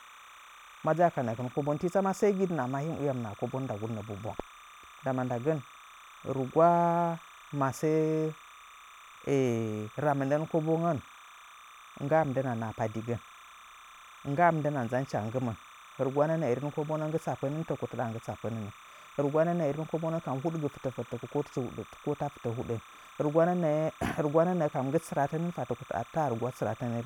amma tii tsama səə gidɨn amma hii mɨ uya mɨ nza nda kobon ndagu. Ndama ndagən rugwa masəə ra mɨndən kobongən ngga mɨndəna nahapa digən, ngga mɨndəna nzan hɨcha nggɨmə rugwanə nəə rin kobonə nggɨ tsappə nɨn təko aku taɗa nggɨ tsappə? Rugwanə nə'ə huɗgɨ fɨtə təko ko ta fɨtə huɗa? rugwanə nə'ə rin kobonə nggɨ tsɨrattə təko aku taɗa nggɨ